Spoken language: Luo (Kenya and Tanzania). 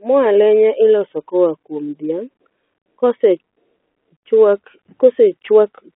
mo alenya iloso koa kuom dhiang'. Kose chwak kose chwak